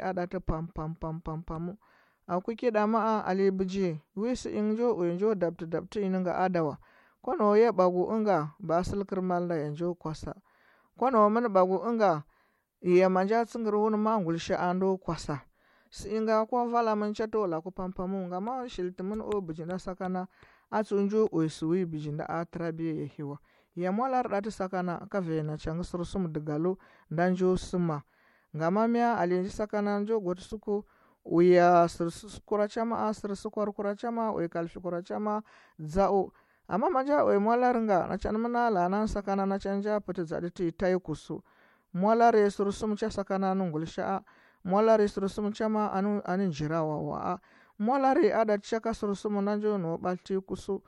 a ɗatɚ pam pam aku ki nda mu. a aluya bɚgi sɚ ingɚ njo uya njo dabte dabte ne inga ada wa ko nau ya ɓwa gu nga baa sɚlikɚr mal nda ya njo kwasu kwa nau mɚn ɓwa gu ɓiga ya ma nja wuna ma. a guilishaa ndo kwasa sɚ inga kwa valamin cha tewa laku pam pamu shɚlit mɚn o bɚgi na sakana a tseu njo uya shi wɚ bɚgi nda terabiya yahɚ way a molere ɗate sakana ko va na chage ser suma dagalu ndo njo sɚma ngama mɚ aley nji sakana njo gwatɚ suka uya sɚsum sukwar kura cha ma’a uya kalfi kura cha ma’a dzau amma ma nja uya mdare nga na cha nge ɚna la. a nan sakana na cha ne nja pɚti nja tɚ sakana ta nyi kusa olare sɚrsum cha sakana nɚ gudisha’a molare sɚrsu cha ma. a ne nji ra wawaa molare a ɗa tɚ cha ka sɚrsum nda njo naa ɓatate nyi kushu